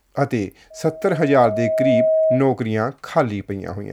ਅਤੇ 70000 ਦੇ ਕਰੀਬ ਨੌਕਰੀਆਂ ਖਾਲੀ ਪਈਆਂ ਹੋਈਆਂ